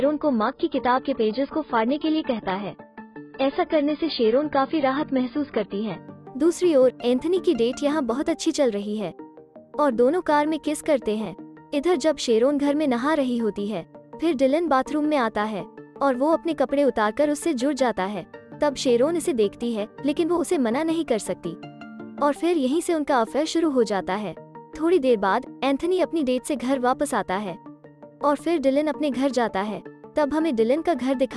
को मार्क की किताब के पेजेस को फाड़ने के लिए कहता है ऐसा करने से शेरोन काफी राहत महसूस करती हैं। दूसरी ओर एंथनी की डेट यहाँ बहुत अच्छी चल रही है और दोनों कार में किस करते हैं इधर जब शेरोन घर में नहा रही होती है फिर डिलन बाथरूम में आता है और वो अपने कपड़े उतारकर उससे जुड़ जाता है तब शेरोन इसे देखती है लेकिन वो उसे मना नहीं कर सकती और फिर यहीं से उनका अफेयर शुरू हो जाता है थोड़ी देर बाद एंथनी अपनी डेट से घर वापस आता है और फिर डिलन अपने घर जाता है तब हमें डिलन का घर दिखाया